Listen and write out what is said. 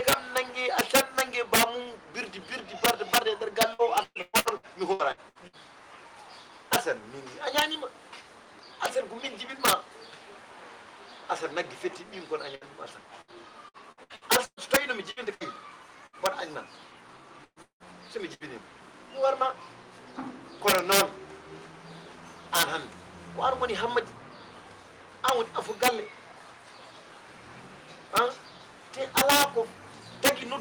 kam nangue alsan nange bamum birdi birdi barde barde e nder galle o alsan hoor mi hoorani alsan min a ma. alsan ko min ma. alsan naggue fetti ɓim kon a alsan to ino mi jibinde kay bon ajna somi jibinima ɗum warma kono non an hande ko an woni hammadi an woni afo galle an te ala ko tagi